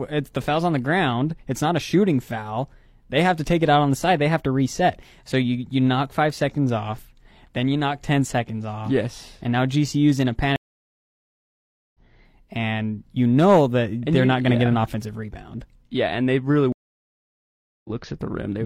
It's the foul's on the ground. It's not a shooting foul. They have to take it out on the side. They have to reset. So you you knock five seconds off, then you knock ten seconds off. Yes. And now GCU's in a panic. and you know that and they're you, not going to yeah. get an offensive rebound. Yeah, and they really looks at the rim. They